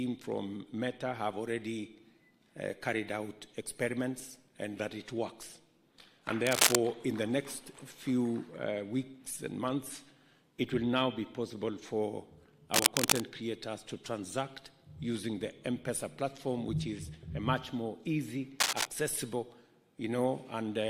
from Meta have already uh, carried out experiments and that it works. And therefore, in the next few uh, weeks and months, it will now be possible for our content creators to transact using the M-Pesa platform, which is a much more easy, accessible, you know, and